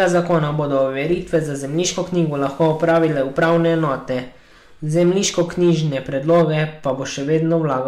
zakona bodo overitve za zemljiško knjigo lahko opravile upravne enote, zemljiškoknjižne predloge pa bo še vedno vlagal